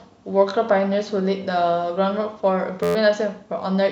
worker pioneers who laid the groundwork for improving lives were honoured